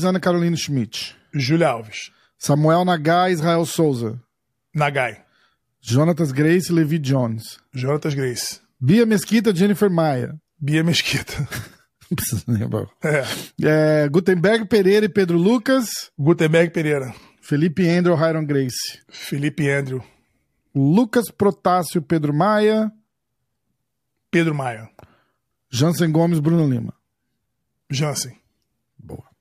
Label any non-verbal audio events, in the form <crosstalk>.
Ana Carolina Schmidt. Júlia Alves. Samuel Nagai, Israel Souza. Nagai. Jonatas Grace, Levi Jones. Jonatas Grace. Bia Mesquita, Jennifer Maia. Bia Mesquita. <laughs> Não É. é. Gutenberg Pereira e Pedro Lucas. Gutenberg Pereira. Felipe Andrew, Ryan Grace. Felipe Andrew. Lucas Protássio, Pedro Maia. Pedro Maia. Jansen Gomes, Bruno Lima. Jansen. Boa.